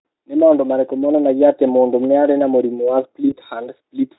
Nĩ maũndũ marĩkũ monanagia atĩ mũndũ arĩ na mũrimũ wa Split hand split